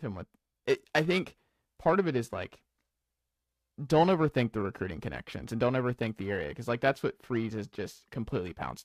What? It, I think part of it is like, don't overthink the recruiting connections and don't overthink the area because like that's what Freeze has just completely pounced